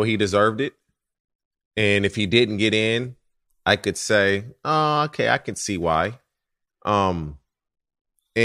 he deserved it. And if he didn't get in, I could say, oh, okay, I can see why. Um,